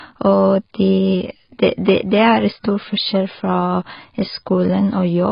Og de det det det er stor forskjell fra skolen og jobb.